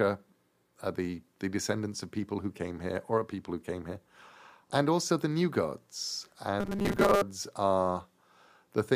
are the, the descendants of people who came here or are people who came here. And also the new gods. And the new gods are the